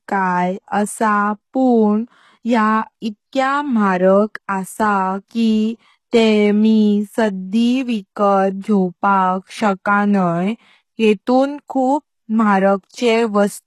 काय आसा पण या इटक्या मारीक आसा की ते मी सदी विकत घेयवपाक शकनाई। येतून खूप मारीक चे वस्तु